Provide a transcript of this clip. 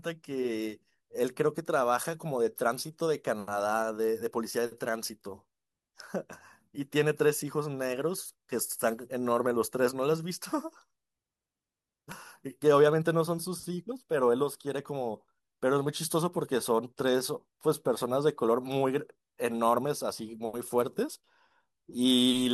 que él creo que trabaja como de tránsito de Canadá, de, de policía de tránsito. Y tiene tres hijos negros que están enormes los tres, ¿no los has visto? Y Que obviamente no son sus hijos, pero él los quiere como... Pero es muy chistoso porque son tres, pues, personas de color muy gr- enormes, así muy fuertes. Y